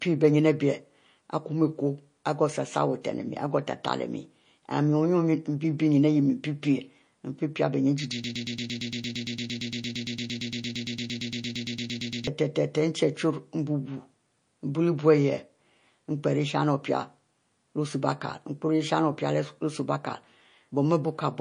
npie arikumie kwo isasabutne, igoh tra-tra leh mie and mie-wunniu wunniu lbie-bie nyenn mie wunniu lgie-gieh mpi luchuchiu nbuio-buo nbouieh npiri npie lehshin pie leh ouslu-bie kile, bon ari buip